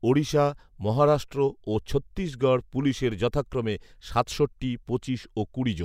ওড়িশা, মহারাষ্ট্র ও ছত্তীসগঢ় পুলিশের যথাক্রমে সাতষট্টি, পঁচিশ ও কুড়ি